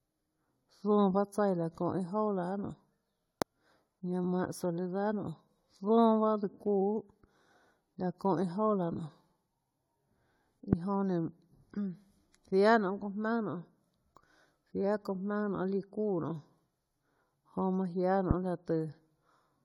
zona pahâ tsaíã laãçónhã iã jouà laã nonê ñanã mánhã soledad noê zona baâ çuúã laã çónhã iâ jouà laã nonê iã jonã nénå jiáâ çounã jmaønâ nonê jiáâ çounã jmaønâ líã çuúã nonê jonã manã jiáâ nonê laã tùå